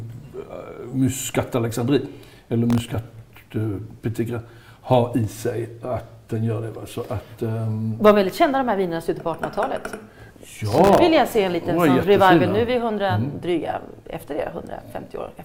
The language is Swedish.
Muscat alexandri, eller Muscat Petit Gras, har i sig att den gör det. Va? Så att, ehm... var väldigt kända de här vinerna i slutet på 1800-talet. Ja, så nu vill jag se en liten sån revival. Nu är vi 100 mm. dryga efter det, 150 år